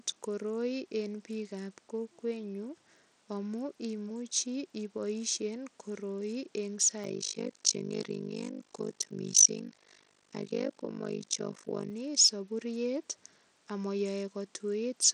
koroi eng biikab kokwenyu amu imuchi iboisien koroi eng saisiek che ngeringen kot mising. Age ko maichafuani sapuriet amayoe kotuit